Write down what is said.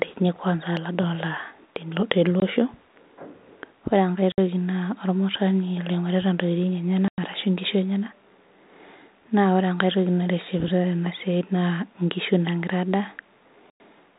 ladolita tenewueji ore enkae na ormurani oingorita ntokitin enyenak ore enkae toki na nkishu nagira adaa